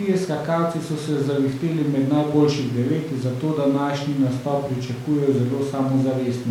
Trije skakalci so se zavihteli med najboljših devet, zato današnji nastop pričakujejo zelo samozavestno.